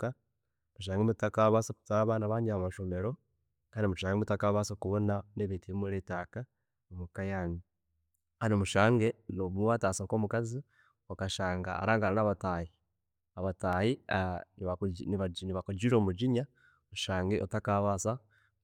oshange mutakabaasa kutwaara abaana banyu aheishomero kandi mushange mutakabaasa kubona ebintu ebimuretenga omumaka ganyu neinga oshange wataasya omukazi okashanga arangana nabataahi, abataahi nibakugirira omujinya oshange otakabaasa